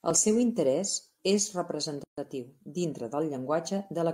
El seu interès és representatiu, dintre del llenguatge de